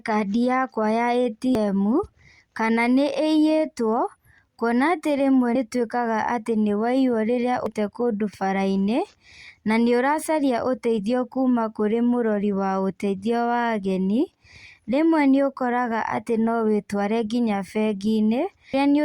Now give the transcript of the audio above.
kandi yakwa ya ATM, kana nĩiyĩtwo, kuona atĩ rĩmwe nĩtuĩkaga atĩ nĩwaiywo rĩrĩa ũthiĩte kũndũ barainĩ, na nĩũracaria ũteithio kuma kũrĩ mũrori wa ũteithio wa ageni, rĩmwe nĩũkoraga atĩ no wĩtware nginya benginĩ, kũrĩa nĩ